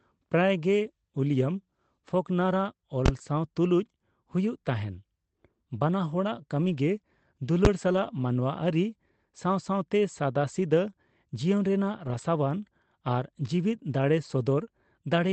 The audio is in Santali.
ᱯᱨᱟᱭᱜᱤ ᱩᱭᱞᱤᱭᱟᱢ ᱯᱷᱚᱠᱱᱟᱨ ᱟᱜ ᱚᱞ ᱥᱟᱣ ᱛᱩᱞᱩᱡᱽ ᱦᱩᱭᱩᱜ ᱛᱟᱦᱮᱱ ᱾ ᱵᱟᱱᱟ ᱦᱚᱲᱟᱜ ᱠᱟᱹᱢᱤ ᱜᱮ ᱫᱩᱞᱟᱹᱲ ᱥᱟᱞᱟᱜ ᱢᱟᱱᱣᱟ ᱟᱹᱨᱤ ᱥᱟᱣ ᱥᱟᱣᱛᱮ ᱥᱟᱫᱟᱥᱤᱫᱟᱹ ᱡᱤᱭᱚᱱ ᱨᱮᱱᱟᱜ ᱨᱟᱥᱟᱣᱟᱱ ᱟᱨ ᱡᱤᱣᱤᱫ ᱫᱟᱲᱮᱭ ᱥᱚᱫᱚᱨ ᱫᱟᱲᱮᱭᱟᱜ